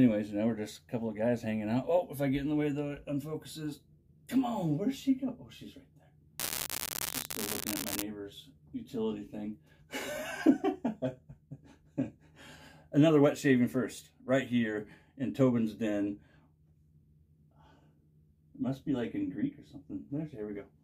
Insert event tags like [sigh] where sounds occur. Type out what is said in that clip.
anyways, now we're just a couple of guys hanging out. Oh, if I get in the way, though, unfocuses. Come on, where's she go? Oh, she's right there. She's still looking at my neighbor's utility thing. [laughs] Another wet shaving first, right here in Tobin's den. It must be like in Greek or something. There's, here we go.